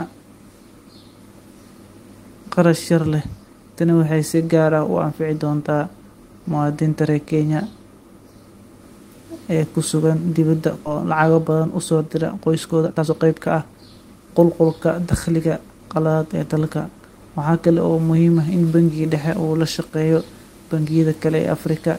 kharash yar leh. Tani waxay si gaar ah u anfici doontaa muwaadiniinta reer Kenya ee ku sugan dibadda, lacago badan usoo dira qoysaskooda, taasoo qayb ka ah qulqulka dakhliga qalaad ee dalka. Waxaa kale oo muhiim ah in Bangiga Dhexe uu la shaqeeyo bangiyada kale ee Afrika